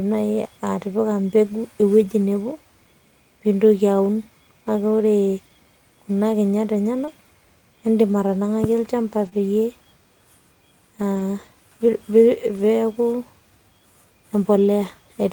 naaji atipika embegu ewueji nebo pee intoki aun. Kake kore kuna kinyat enyenak indim atanang'aki olchamba peyie aa um peeku embolea